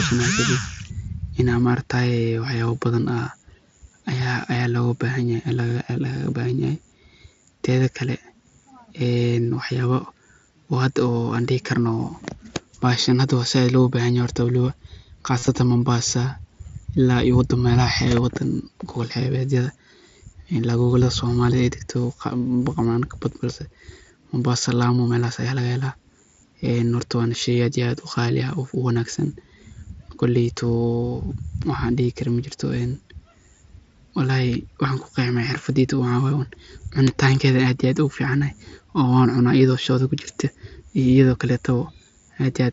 inaa maaragtaye wax yala badan ayaa lagaga bahan yahay ,tedha kale wax yala an hada aad loga bahan yahay aan dihi karno .Qasatan Mombasa ama melaha hebaha qab hebyada oo somalida dagto ,Mombasa ,Lamu melahas ayaa laga hela een waa sheey qali ah oo aad iyo aad u wanagsan ,koleyto waxan dihi karo majirto oo waxan ku qexayo khibradeyda uun lee waye ,cunitan keda aad iyo aad ayuu u fican yahay oo wan cuna iyadoo shodaa kujirta oo iaydo kale taboo aad iyo aad